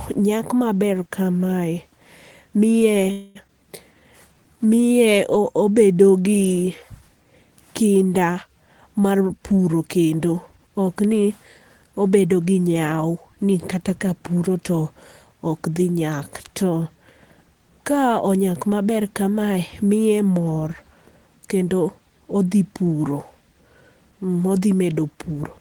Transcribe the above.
nyak ma ber ka ma e miye miye obedo gi kinda mar puro kendo ok ni obedo gi nyau ni kata ka apuro to ok dhi nyak. To ka onyak ma ber ka mae to miye mor kendo odhi puro odhi medo puro.